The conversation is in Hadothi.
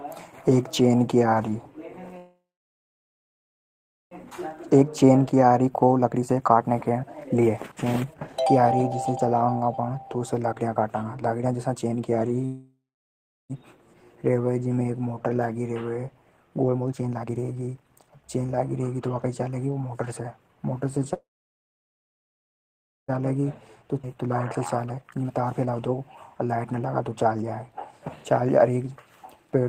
एक चैन की आरी लकड़ी से चलांगा अपन। तो उसे लकड़ियां काटंगा। चैन की आरी जिम एक मोटर लगी रेवे। वा लाइट से चाले। अर एक